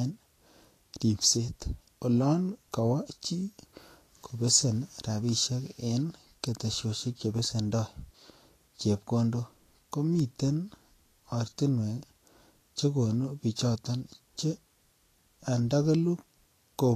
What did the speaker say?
ripset. Olan kawa chi kobesen rapisiek en ketesiosiek che pesendo chepkondok komiten ortinwek che konu bichoton che andakelu